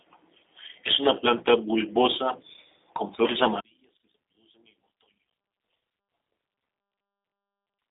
Es una planta bulbosa con flores amarillas que se producen en otoño.